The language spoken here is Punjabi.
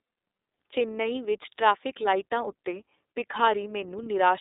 ਚੇਨਈ ਵਿੱਚ ਟ੍ਰੈਫਿਕ ਲਾਈਟਾਂ ਉੱਤੇ ਭਿਖਾਰੀ ਮੈਨੂੰ ਨਿਰਾਸ